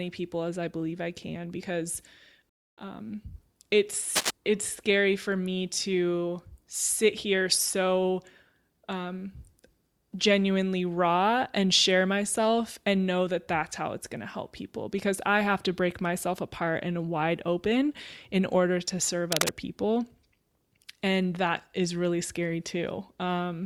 people as I believe I can because um, it's it's scary for me to sit here so um, genuinely raw and share myself and know that that's how it's going to help people because I have to break myself apart and wide open in order to serve other people and that is really scary too. Um,